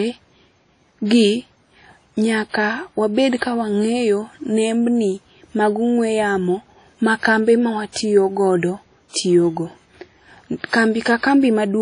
mawuondoregi nyaka wabed ka wang'eyo nembni mag ong'ue yamo ma kembe ma watiyo godo tiyo go. Kambi ka kambi maduong'